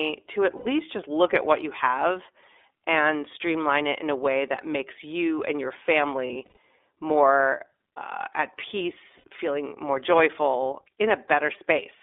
money, to at least just look at what you have and streamline it in a way that makes you and your family more uh, at peace, feeling more joyful in a better space.